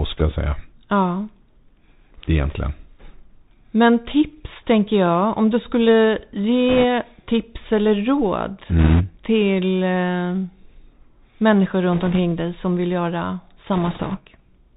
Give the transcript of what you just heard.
ska jag säga. Ja. Egentligen. Men tips, tänker jag. Om du skulle ge tips eller råd mm. till... Eh, människor runt omkring dig som vill göra samma sak.